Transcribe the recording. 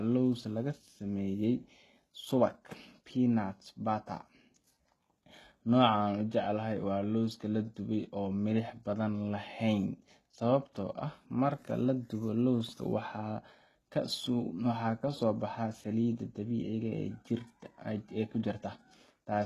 lows laga sameeyay subag peanut butter. Nooca aan ugu jeclahay waa lowska la dubay oo aan milix badan lahayn, sababtoo ah: Marka la dubo lowska, waxaa ka soo baxa saliidda dabiiciga ah ee ku jirta,